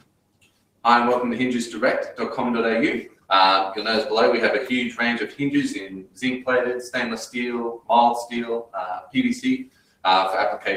Hi and welcome to hingesdirect.com.au. Um, you'll notice below we have a huge range of hinges in zinc plated, stainless steel, mild steel, uh, PVC uh, for applications